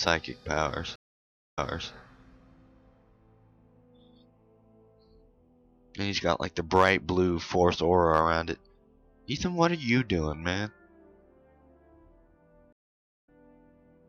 psychic powers? And he's got like the bright blue force aura around it. Ethan, what are you doing, man?